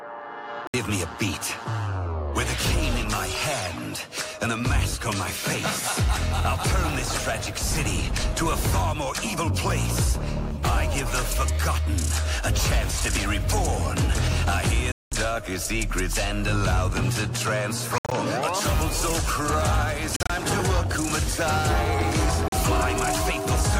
give me a beat. With a cane in my hand and a mask on my face, I'll turn this tragic city to a far more evil place. I give the forgotten a chance to be reborn. I hear darkest secrets and allow them to transform. A troubled soul cries, time to akumatize. Fly, my faithful